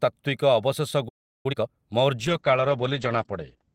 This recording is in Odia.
ପ୍ରତ୍ନତାତ୍ତ୍ୱିକ ଅବଶେଷଗୁଡ଼ିକ ମୌର୍ଯ୍ୟ କାଳର ବୋଲି ଜଣାପଡ଼େ ।